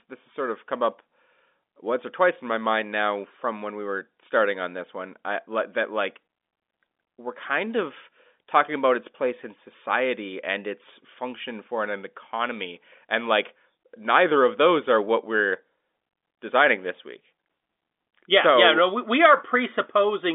this has sort of come up once or twice in my mind now from when we were starting on this one I, that like we're kind of talking about its place in society and its function for an, an economy and like neither of those are what we're designing this week yeah, so, yeah, no, we, we are presupposing